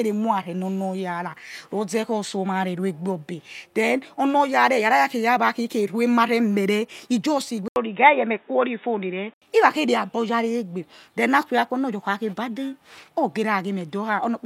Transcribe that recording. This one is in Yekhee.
keremu mu rare nor nor yara ruzeh khwo otso ma re ru egbe obe then onor oyara hakhe ra wa khi ru emaremeh reh he jusi weghiori ghariyemeh quari phoni reh he kha khe re abi or yare egbe then akwe akhwe or nor oya okhake bade or geh ra ghi meh deh or ha ono